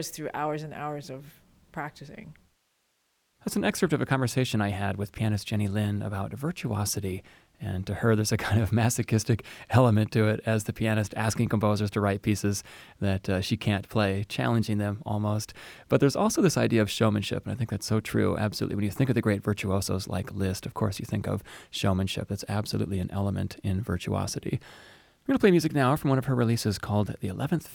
through hours and hours of practicing. That's an excerpt of a conversation I had with pianist Jenny Lin about virtuosity. And to her, there's a kind of masochistic element to it as the pianist asking composers to write pieces that uh, she can't play, challenging them almost. But there's also this idea of showmanship, and I think that's so true, absolutely. When you think of the great virtuosos like Liszt, of course, you think of showmanship. That's absolutely an element in virtuosity. I'm going to play music now from one of her releases called The Eleventh